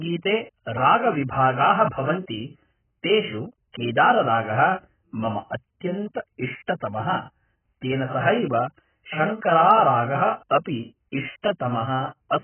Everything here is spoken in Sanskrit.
रागविभागाः भवन्ति तेषु केदाररागः मम अत्यन्त इष्टतमः तेन सहैव शङ्करारागः अपि इष्टतमः